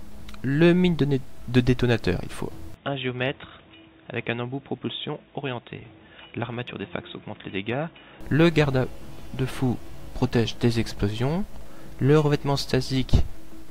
le mine de détonateur, il faut un géomètre avec un embout propulsion orienté l'armature des fax augmente les dégâts, le garde-fou protège des explosions, le revêtement stasique